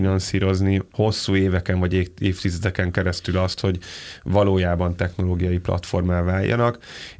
finanszírozni hosszú éveken vagy évtizedeken keresztül azt, hogy valójában technológiai platformá váljanak,